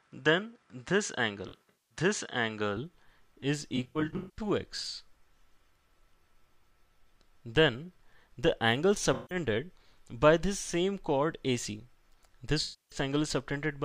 then this angle, if this angle is equal to 2x, then the angle subtended by this same chord AC. This angle is subtended